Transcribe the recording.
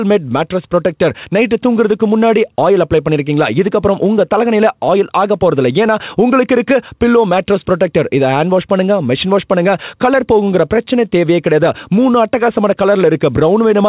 மெட் mattress protector night தூங்குறதுக்கு முன்னாடி ஆயில் அப்ளை பண்ணிருக்கீங்களா இதுக்கப்புறம் உங்க தலைகணையில் ஆயில் ஆக இல்லை ஏன்னா உங்களுக்கு இருக்கு பில்லோ மேட்ரஸ் ப்ரொடெக்டர் இதை ஹேண்ட் வாஷ் பண்ணுங்க மெஷின் வாஷ் பண்ணுங்க கலர் போகுங்கிற பிரச்சனை தேவையே கிடையாது மூணு அட்டகாசமான கலர்ல இருக்க ப்ரௌன் வேணுமா